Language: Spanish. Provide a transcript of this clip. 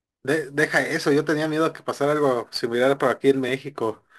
De- deja eso, yo tenía miedo que pasara algo similar por aquí en México